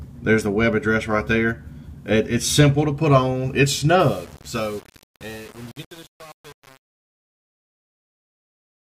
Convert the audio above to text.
there's the web address right there. It, it's simple to put on. It's snug. So, and when you get to this process right here, where you insert into the cap,